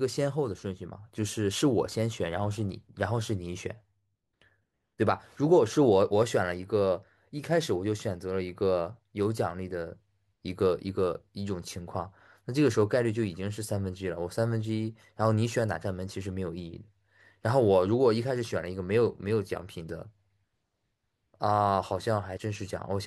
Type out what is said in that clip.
个先后的顺序嘛，就是是我先选，然后是你，然后是你选。对吧？如果是我，我选了一个，一开始我就选择了一个有奖励的一个一个一种情况，那这个时候概率就已经是三分之一了。我三分之一，然后你选哪扇门其实没有意义的然后我如果一开始选了一个没有没有奖品的啊，好像还真是奖。我